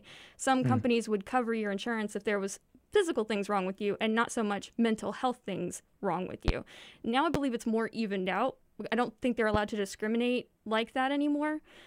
Some mm. companies would cover your insurance if there was physical things wrong with you and not so much mental health things wrong with you. Now I believe it's more evened out. I don't think they're allowed to discriminate like that anymore